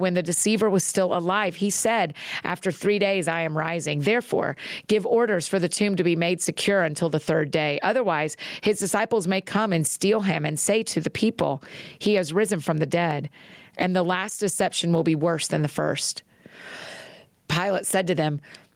when the deceiver was still alive, he said, After three days I am rising. Therefore, give orders for the tomb to be made secure until the third day. Otherwise, his disciples may come and steal him and say to the people, He has risen from the dead. And the last deception will be worse than the first. Pilate said to them,